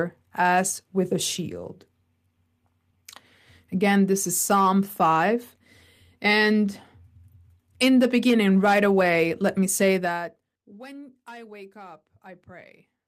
as with a shield. Again, this is Psalm 5. And in the beginning, right away, let me say that when I wake up, I pray.